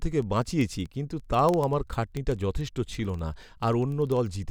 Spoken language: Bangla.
থেকে বাঁচিয়েছি কিন্তু তাও আমার খাটনিটা যথেষ্ট ছিল না আর অন্য দল জিতে